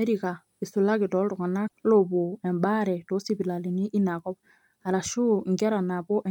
America, isulaki toltung'anak lopuo ebaare tosipitalini inakop. Arashu inkera naapuo